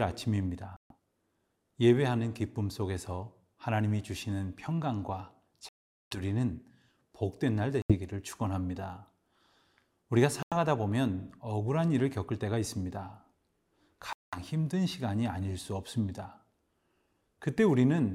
아침입니다. 예배하는 기쁨 속에서 하나님이 주시는 평강과 누리는 복된 날 되시기를 축원합니다. 우리가 살아가다 보면 억울한 일을 겪을 때가 있습니다. 가장 힘든 시간이 아닐 수 없습니다. 그때 우리는